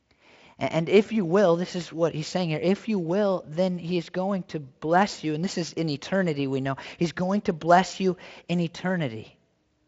And if you will, this is what he's saying here if you will, then he is going to bless you. And this is in eternity, we know. He's going to bless you in eternity.